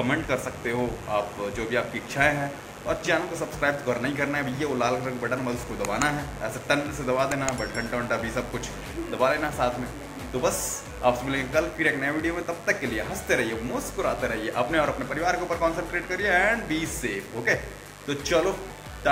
comment कर सकते हो आप जो भी आपकी इच्छाएं हैं और चैनल को सब्सक्राइब तो करना ही करना है भैया वो लाल कलर का बटन बस उसको दबाना है ऐसे टन से दबा देना बट घंटा वंटा भी सब कुछ दबा लेना साथ में तो बस आपसे मिलेंगे कल फिर एक नए वीडियो में तब तक के लिए हंसते रहिए मुस्कुराते रहिए अपने और अपने परिवार के ऊपर कॉन्सेंट्रेट करिए एंड बी सेफ ओके तो चलो